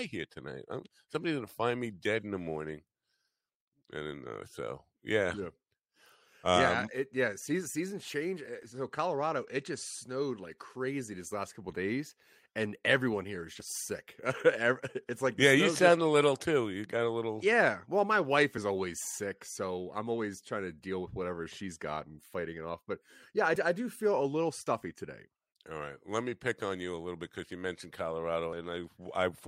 here tonight. I'm, somebody's going to find me dead in the morning. And uh, so, yeah. yeah. Um, yeah, it, yeah. Season seasons change. Eh, so Colorado, it just snowed like crazy this last couple days, and everyone here is just sick. it's like yeah, you sound just... a little too. You got a little. Yeah. Well, my wife is always sick, so I'm always trying to deal with whatever she's got and fighting it off. But yeah, I, I do feel a little stuffy today. All right, let me pick on you a little bit because you mentioned Colorado, and I I